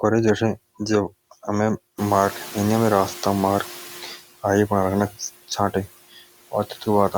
करे जो रास्ता अ थेथोक आगे पड़ा चाटना थे थोक के बाद